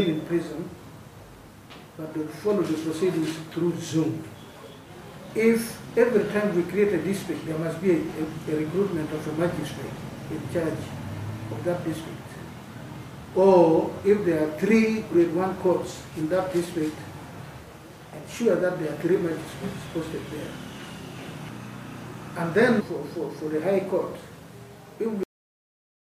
in prison, but they will follow the proceedings through Zoom. If every time we create a district, there must be a, a, a recruitment of a magistrate in charge of that district. Or if there are three grade one courts in that district, ensure that there are three magistrates posted there. And then for, for, for the High Court, we